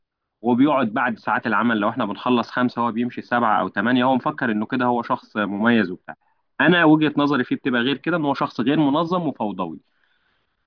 وبيقعد بعد ساعات العمل لو احنا بنخلص خمسة هو بيمشي سبعة أو تمانية هو مفكر إنه كده هو شخص مميز وبتاع أنا وجهة نظري فيه بتبقى غير كده إن هو شخص غير منظم وفوضوي